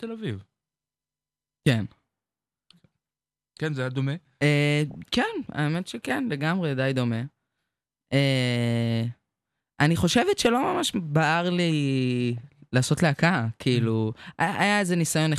לתל אביב. כן. כן, זה היה דומה? אה, כן, האמת שכן, לגמרי די דומה. אה, אני חושבת שלא ממש בער לי לעשות להקה, כאילו, mm. היה איזה ניסיון